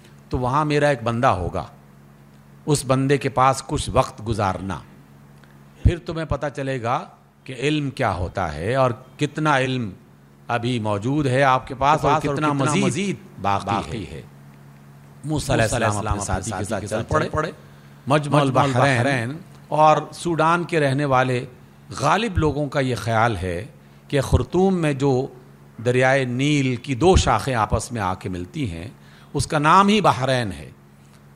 तो वहाँ मेरा एक बंदा होगा उस बंदे के पास कुछ वक्त गुजारना फिर तुम्हें पता चलेगा कि इल्म क्या होता है और कितना इल्म अभी मौजूद है आपके पास और कितना मज़ीद बाकी है मूसम अपने साथी के साथ चल पड़े मजमल बहरेन और सूडान के रहने वाले गालिब लोगों का ये ख्याल है कि खुरतूम में जो दरियाए नील की दो शाखें आपस में आके मिलती हैं उसका नाम ही बहरैन है